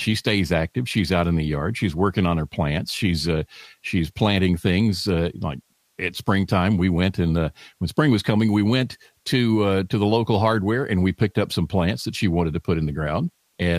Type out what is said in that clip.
She stays active. She's out in the yard. She's working on her plants. She's uh, she's planting things uh, like at springtime we went and uh, when spring was coming we went to uh, to the local hardware and we picked up some plants that she wanted to put in the ground and